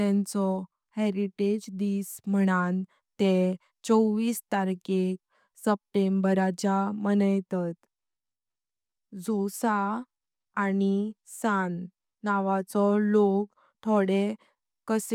तेंचो हेरिटेज डिस मानन ते चौविस तार्केक सेप्टेम्बराच्या मणैतत, खोसा आणि सान नावाचे लोक थोडे